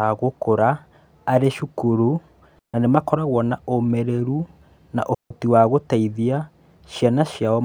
gũkũra arĩ cukuru, na makoragwo na ũmĩrĩru na ũhoti wa gũteithia ciana ciao